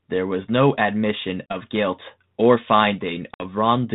There was no admission of guilt or finding of wrongdoing